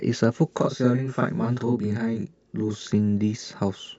IS A Food Court Selling Fried mantou behind Lucindy's House